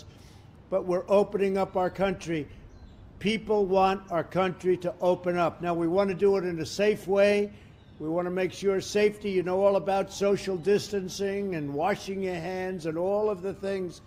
but we're opening up our country. People want our country to open up. Now, we want to do it in a safe way. We want to make sure safety, you know all about social distancing and washing your hands and all of the things